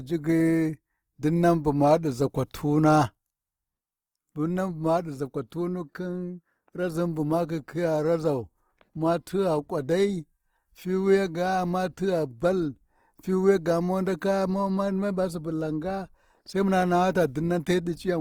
jigai dinan bu maɗi zakwatuna, dinnan bu maɗi ʒakwatuna, khin raʒin bu ma khi khiya raʒau ma tigha kwadai, fiwuyi ga ma tigha ball fi wuyi ga ma ndaka ma-maba supu langa, muna naha to dinnan te ɗi ciyan